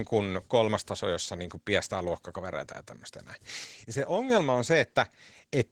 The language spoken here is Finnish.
kuin kolmas taso, jossa niin kuin piestää luokkakavereita ja tämmöistä näin. Ja se ongelma on se, että, että